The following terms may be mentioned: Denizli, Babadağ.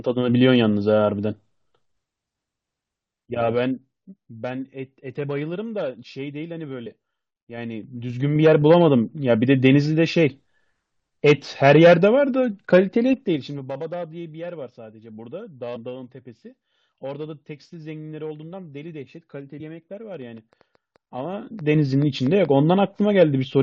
tadını biliyorsun yalnız ha harbiden. Ya ben ben et, ete bayılırım da şey değil hani böyle yani düzgün bir yer bulamadım. Ya bir de Denizli'de şey Et her yerde var da kaliteli et değil. Şimdi Babadağ diye bir yer var sadece burada. Dağın dağın tepesi. Orada da tekstil zenginleri olduğundan deli dehşet kaliteli yemekler var yani. Ama denizin içinde yok. Ondan aklıma geldi bir sorayım